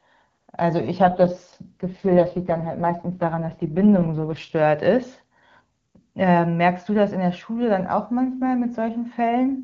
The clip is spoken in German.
Also ich habe das Gefühl, das liegt dann halt meistens daran, dass die Bindung so gestört ist. Ähm, merkst du das in der Schule dann auch manchmal mit solchen Fällen?